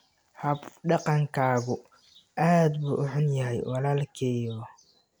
Hab dhaqankaagu aad buu u xun yahay walaalkeyow.